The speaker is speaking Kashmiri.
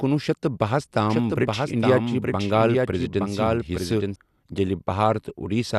کنوُہ شیٚتھ تہٕ باہَ ہَس تام بِرٹش انڈیا چہِ بنگال پریذیڈنسی ہُنٛد حِصہٕ، ییٚلہِ بہار تہٕ اڑیسہ